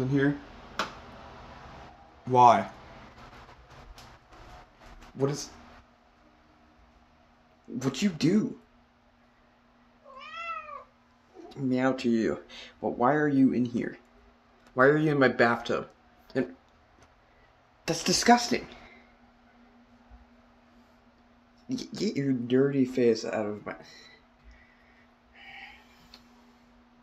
in here? Why? What is... What you do? Meow to you. Well, why are you in here? Why are you in my bathtub? And... That's disgusting! Get your dirty face out of my...